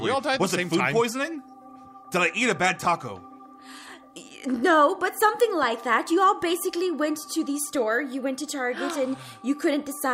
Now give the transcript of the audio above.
Did we all died. Was it food time? poisoning? Did I eat a bad taco? No, but something like that. You all basically went to the store. You went to Target, and you couldn't decide